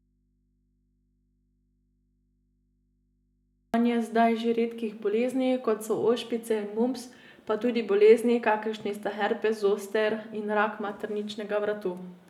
Kot zdaj že redkih bolezni, kot so ošpice in mumps, pa tudi bolezni, kakršni sta herpes zoster in rak materničnega vratu.